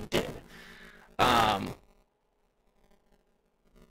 did. Um,